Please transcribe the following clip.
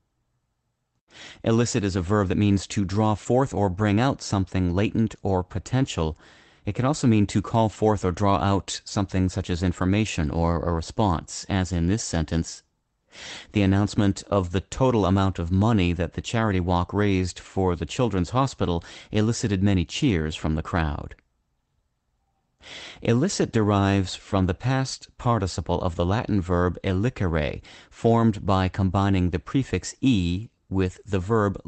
Elicit is a verb that means to draw forth or bring out something latent or potential. It can also mean to call forth or draw out something such as information or a response, as in this sentence. The announcement of the total amount of money that the charity walk raised for the Children's Hospital elicited many cheers from the crowd. Elicit derives from the past participle of the Latin verb elicere, formed by combining the prefix e with the verb